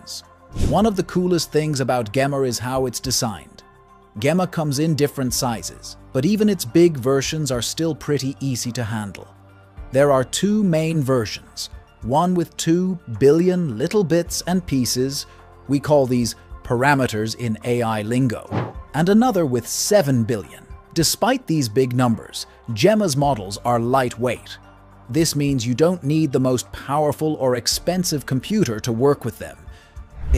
One of the coolest things about Gemma is how it's designed. Gemma comes in different sizes, but even its big versions are still pretty easy to handle. There are two main versions, one with two billion little bits and pieces. We call these parameters in AI lingo and another with 7 billion. Despite these big numbers, Gemma's models are lightweight. This means you don't need the most powerful or expensive computer to work with them.